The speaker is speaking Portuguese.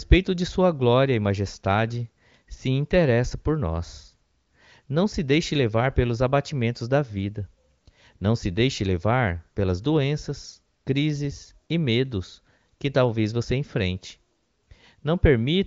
despeito de sua glória e majestade, se interessa por nós. Não se deixe levar pelos abatimentos da vida. Não se deixe levar pelas doenças, crises e medos que talvez você enfrente. Não permita